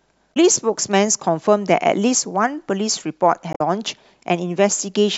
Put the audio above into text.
police spokesman confirmed that at least one police report has lodged and investigations